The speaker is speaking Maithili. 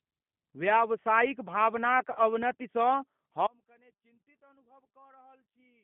व्यावसायिक भावना क अवनति सँ हम